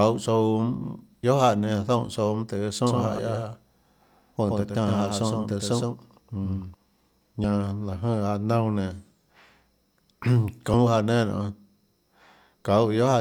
çauhå tsouã guiohà jáhã nénâ zoúnhã tsouã mønâ tùhå soúnhã jáhã guiaâ juønè taã tiánã jáhã soúnhã mønâ tøê soúnhã jmm ñanã láhå jønè jáhã naunã nénå çounhå jáhã nénâ nonê çauhå tsøã guiohà